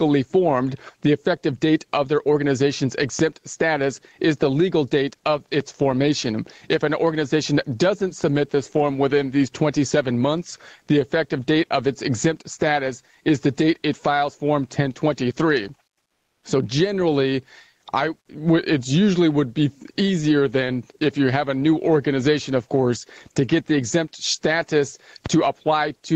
formed the effective date of their organization's exempt status is the legal date of its formation. If an organization doesn't submit this form within these 27 months, the effective date of its exempt status is the date it files Form 1023. So generally, I w- it usually would be easier than if you have a new organization, of course, to get the exempt status to apply to the